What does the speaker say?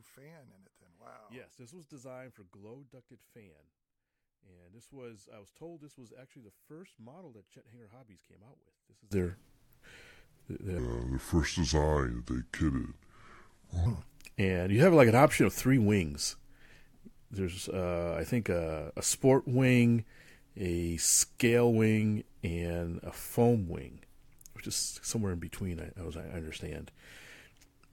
fan in it then. Wow. Yes, this was designed for glow ducted fan. And this was I was told this was actually the first model that Jet Hangar Hobbies came out with. This is their uh, their first design that they kitted. Mm. And you have like an option of three wings. There's uh, I think a, a sport wing, a scale wing, and a foam wing, which is somewhere in between, as I understand.